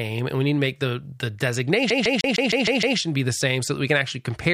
and we need to make the, the designation be the same so that we can actually compare